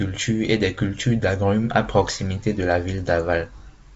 viticultures et des cultures d'agrumes à proximité de la ville d'Aval.